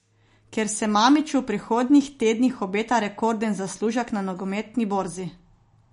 Ker se Mamiću v prihodnjih tednih obeta rekorden zaslužek na nogometni borzi.